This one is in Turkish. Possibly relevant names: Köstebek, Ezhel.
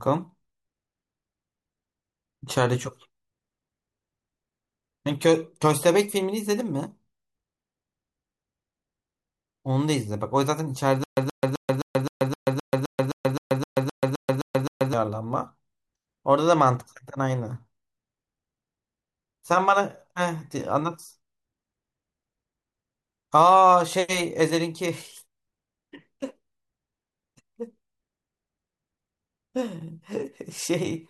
kankam. İçeride çok. Yani Kö Köstebek filmini izledin mi? Onu da izle. Bak o zaten içeride uyarlanma. Orada da mantık zaten aynı. Sen bana heh, di- anlat. Aa şey Ezhel'inki şey